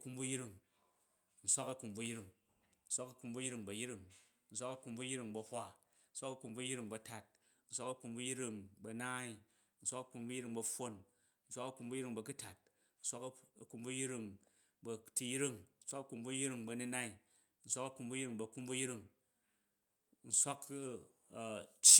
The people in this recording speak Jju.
a̱kunbvuyring, nswak a̱kunbvuyring nswak a̱kunbvuyring bu̱ a̱yring, nswak a̱kunbvuyring bu̱ a̱hwa, nswak a̱kunbvuyring bu̱ a̱tat, nswak akunbvuyring bu a̱naai nswak a̱kunbvuyring bu̱ apffon nswak a̱kunbvuyring bu̱ a̱kutat, nswak a̱kunbvuyring bu̱ a̱tuyring, nswak a̱kin bvuyring bu̱ a̱nunai nswak a̱kunbvuyring bu̱ a̱kunbvayring nswak ucci